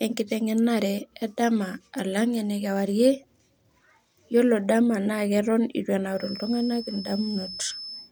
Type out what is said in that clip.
enkitengenare edama alang enekawarie yiolo dama natan ituenaure ltunganak ndamunot